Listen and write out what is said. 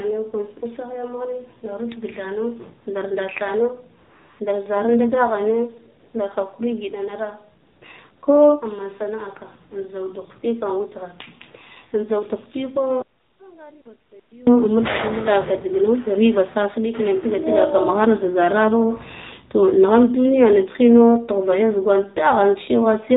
alaikum usah yagh mare deru tighdthna ndar ndathano nder zira ndaghene nder hakuri giɗina nko man sana'a ka za guduf people in witgha in iza guduf pipu nga ribats ki biyo in mbuladu mbula ndigina riba sa khiɗikina intiga tiga nugharo zar za zararo toh naghen duniya tighino tughba ya zugan daghan cewa se